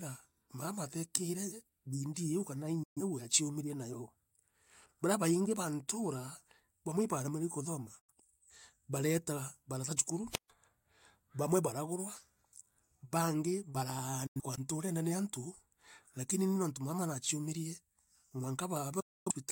maama ateekire bidii iiu kana inya iiu achiumirie nayo, barea baingi ba ntuura, bamwe ibaaremerwe ii kuthooma, bareeta barata chukuru, bamwe baragurwa, baangi baraandikwa nturene ni antu, lakini nii niuntu maama naachiumirie, mwanka baaba